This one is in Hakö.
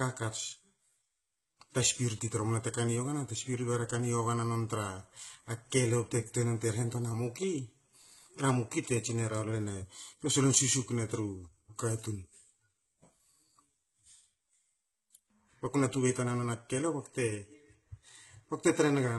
hakhakats, ta spirti tromna te kani yogana? Ta spirit bare kani yogana non tra keliou te kte nen bte rehnen toan na muki. Tra ha muki te tsi ne ruen be solon susukne tru katun. Baku na tubei tani nona keliou ba ko te trenga